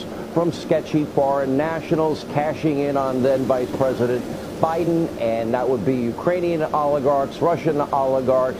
from sketchy foreign nationals cashing in on then Vice President Biden, and that would be Ukrainian oligarchs, Russian oligarchs,